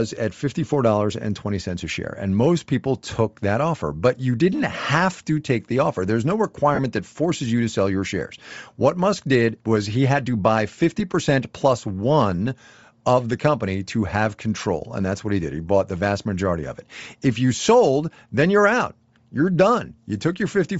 at $54.20 a share and most people took that offer but you didn't have to take the offer there's no requirement that forces you to sell your shares what musk did was he had to buy 50% plus 1 of the company to have control and that's what he did he bought the vast majority of it if you sold then you're out you're done. You took your